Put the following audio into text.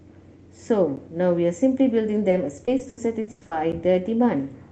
so now we're simply building them a space to satisfy the demand